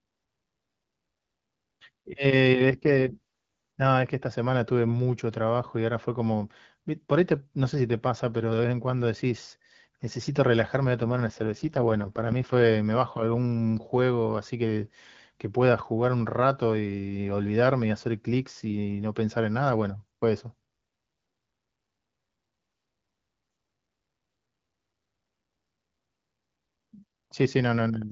Eh, es que No, es que esta semana tuve mucho trabajo y ahora fue como, vi- por ahí te- no sé si te pasa, pero de vez en cuando decís, necesito relajarme, voy a tomar una cervecita. Bueno, para mí fue, me bajo algún juego así que, que pueda jugar un rato y olvidarme y hacer clics y no pensar en nada. Bueno, fue eso. Sí, sí, no, no, no.